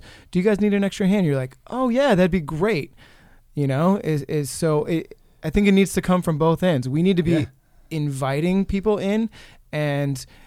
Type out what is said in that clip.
Do you guys need an extra hand? You're like, oh yeah, that'd be great. You know, is is so it, I think it needs to come from both ends. We need to be yeah. inviting people in, and